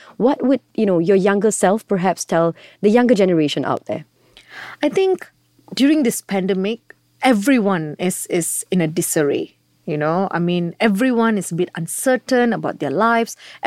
What would you know your younger self perhaps tell the younger generation out there? I think during this pandemic, everyone is is in a disarray. You know, I mean, everyone is a bit uncertain about their lives.